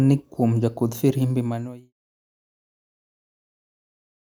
kuomjokudh firimbi mane oyier matin en achie lkuomgi